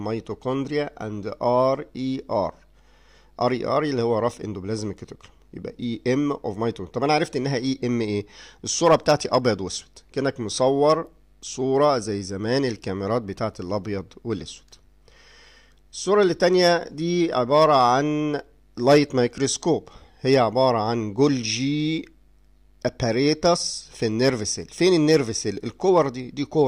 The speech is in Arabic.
mitochondria and RER RER اللي هو rough endoplasmic reticulum يبقى اي ام اوف مايتون طب انا عرفت انها اي e ام ايه الصوره بتاعتي ابيض واسود كانك مصور صوره زي زمان الكاميرات بتاعت الابيض والاسود الصوره اللي تانية دي عباره عن لايت مايكروسكوب هي عباره عن جولجي اباريتاس في النيرف سيل فين النيرف سيل الكور دي دي كوره